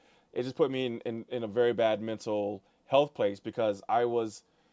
it just put me in, in, in a very bad mental health place because I was